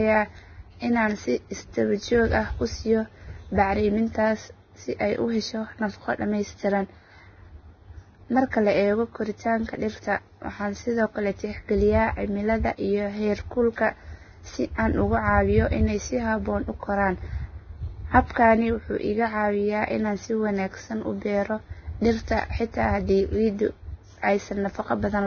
dayaa inaan si isdaba joog ah u siiyo bacrimintaasi si ay u hesho nafaqo dhameystiran. Marka la eego koritaanka dhirta waxaan sidoo kale tixgeliyaa cimilada iyo heer kulka si aan ugu caawiyo inay si habboon u koraan. Habkani wuxuu iga caawiyaa inaan si wanaagsan u beero dhirta xitaa haddii ciiddu aysan nafaqo badan